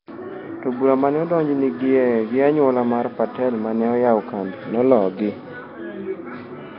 To bura mane odonjnigie gi anyuola mar Patel mane oyawo kambi nologi.